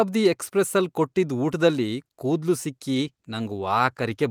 ಎಕ್ಸ್ಪ್ರೆಸ್ಸಲ್ ಕೊಟ್ಟಿದ್ ಊಟ್ದಲ್ಲಿ ಕೂದ್ಲು ಸಿಕ್ಕಿ ನಂಗ್ ವಾಕರಿಕೆ